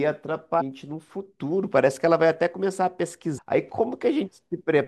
atrapalhar gente no futuro. Parece que ela vai até começar a pesquisar Aí como que a gente se